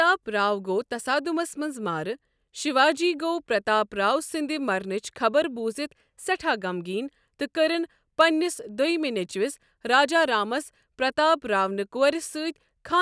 پرتاپ راؤ گو٘ تصادٗمس منز مارٕ ، شیواجی گوٚو پرتاپراؤ سٕنٛدِ مرنٕچ خبر بوٗزِتھ سٮ۪ٹھاہ غمگیٖن، تہٕ كرِن پنِنِس دوٚیمہِ نیٚچوِس راجا رامس پرتاپ راؤنہِ کورِ سۭتۍ